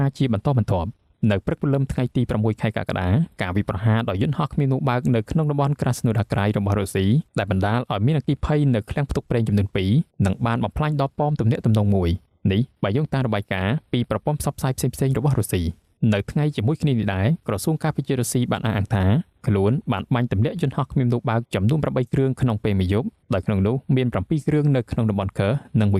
ារជាបន្តបន្ទាប់នៅព្រឹកព្រលឹមថ្ងៃទី6ខែកក្កដាការវាយប្រហារដោយយន្តហោះគ្មាននោះបើកនៅក្នុងតំបន់ក្រាស្នូដាក្រៃរបស់រុស្ស៊ីដែលបណ្ដាលឲ្យមានអគ្គិភ័យនៅឃ្លាំងផ្ទុកប្រេងចំនួន2និងបានបំផ្លាញដល់ប៉មទំនាក់ទំនងមួយនេះបើយោងតាមរបាយការណ៍ពីប្រព័ន្ធផ្សព្វផ្សាយផ្សេងៗរបស់រុស្ស៊ីនៅថ្ងៃជាមួយគ្នានេះដែរក្រសួងការពារជាតិរុស្ស៊ីបានអះអាងថាខ្លួនបានបាញ់ទម្លាក់យន្តហោះគ្មានទូកបើកចំនួន8គ្រឿងក្នុងពេលមួយយប់ដោយក្នុងនោះមាន7គ្រឿងនៅក្នុងតំបន់កើនិង